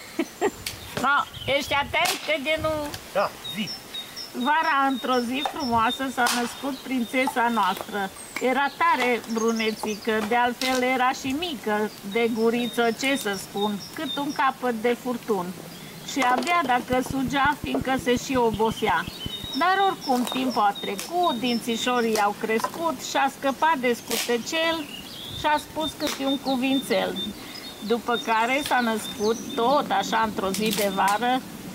no, ești atent că de nu... Da, zi. Vara, într-o zi frumoasă, s-a născut prințesa noastră. Era tare brunețică, de altfel era și mică, de guriță, ce să spun, cât un capăt de furtun. Și abia dacă sugea, fiindcă se și obosea. Dar oricum timpul a trecut, dințișorii au crescut și a scăpat de scutecel și a spus câte un cuvințel. După care s-a născut tot așa într-o zi de vară,